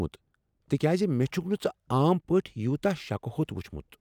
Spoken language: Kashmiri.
تکیاز مےٚ چھُکھ نہ ژٕ عام پٲٹھۍ یوتاہ شکھِ ہوٚت وچھمت۔